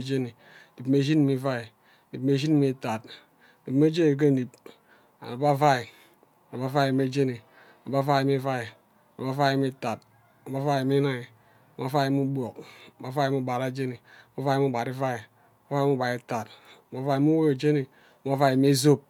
jeni, enib mme zhin mme ivai enib mme zhin mme itad, enib mme zhin mme inai, enib mme zhin mme jeni ke enib, aba avai, aba avai mme jeni, aba avai mme itad, aba avai mme inai, aba avai mme ugbok aba avai mme ugbara jeni, aba avai mme ugbara ivai, aba avai mme zob